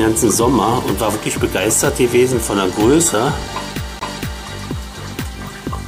ganzen Sommer und war wirklich begeistert gewesen von der Größe.